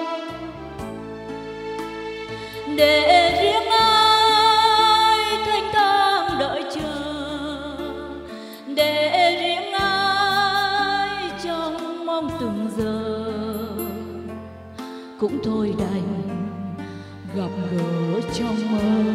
để từng giờ cũng thôi đành gặp gỡ trong mơ